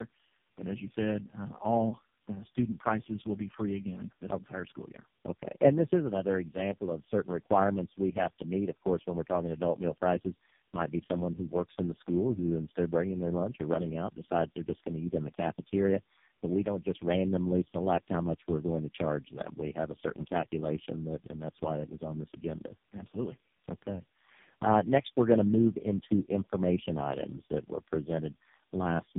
But as you said, uh, all uh, student prices will be free again this okay. Oh. entire school year. Okay. And this is another example of certain requirements we have to meet. Of course, when we're talking adult meal prices, might be someone who works in the school who, instead of bringing their lunch or running out, decides they're just going to eat in the cafeteria. But we don't just randomly select how much we're going to charge them. We have a certain calculation that, and that's why it was on this agenda. Absolutely. Okay. Uh, next, we're going to move into information items that were presented last